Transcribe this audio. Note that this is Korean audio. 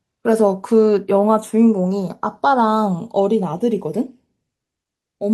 그래서 그 영화 주인공이 아빠랑 어린 아들이거든?